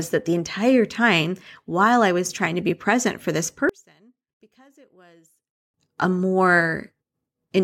that the entire time while I was trying to be present for this person, because it was a more